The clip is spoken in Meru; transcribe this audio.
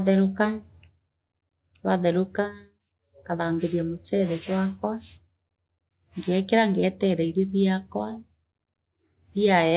rukatheruka rwaatheruka nkathaambiria muchete jwakwa ngeekira ngeotira irio biakwa biaya